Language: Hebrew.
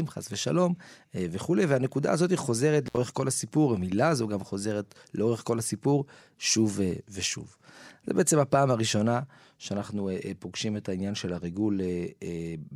חס ושלום, אה, וכולי, והנקודה הזאת חוזרת לאורך כל הסיפור, המילה הזו גם חוזרת לאורך כל הסיפור שוב אה, ושוב. זה בעצם הפעם הראשונה שאנחנו אה, פוגשים את העניין של הריגול